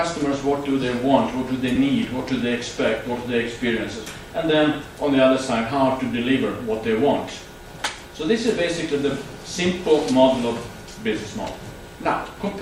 customers, what do they want, what do they need, what do they expect, what are their experiences, and then on the other side, how to deliver what they want. So this is basically the simple model of business model. Now,